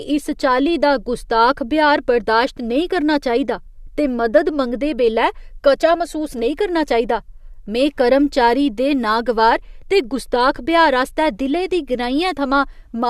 इस चाल्ली दा गुस्ताख ब्यहार बरदाश्त नेईं करना चाहिदा ते मदद मंगदे बेल्लै कचा मसूस नेईं करना चाहिदा। में कर्मचारी दे विकर्शनकारी ते गुस्ताख ब्यहार आस्तै दिलै दी गैह्राइयें थमां